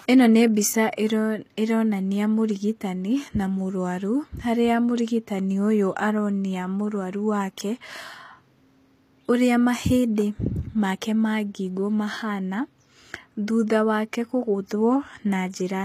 Ĩno nĩ mbica ĩronania mũrigitani, na mũrwaru, harĩa mũrigitani ũyũ aronia mũrwaru wake, ũrĩa mahĩndĩ make ma ngingo mahana, thutha wake kũgũthwo na njĩra